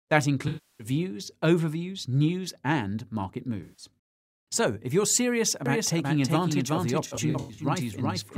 That includes reviews, overviews, news, and market moves. So, if you're serious about taking advantage of the opportunities rife in this